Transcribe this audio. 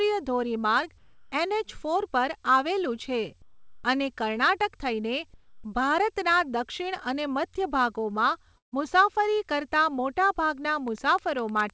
ધોરીમાર્ગ NH four પર આવેલું છે અને કર્ણાટક થઈને ભારતના દક્ષિણ અને મધ્ય ભાગોમાં મુસાફરી કરતા મોટાભાગના મુસાફરો માટે